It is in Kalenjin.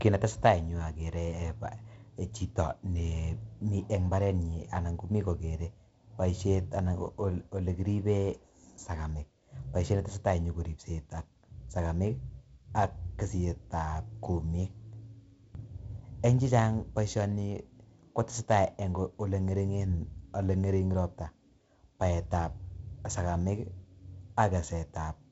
kit ne tesetai en Yuu agere eeh chitoo ne Mii en mbaret nyiin anan ko Mii kogere boisiet anan ko ole kiribeen segemiik, kit ne tesetai en Yuu ko ripset ab segemik ii ak keset ab kummik eng chechaang boisioni ko tesetai eng oret ilengering roptaa, baet ab sagamiik ii ak keset ab